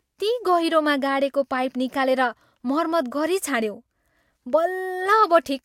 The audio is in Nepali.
यति गहिरोमा गाडेको पाइप निकालेर मर्मत गरिछाड्यौँ। बल्ल अब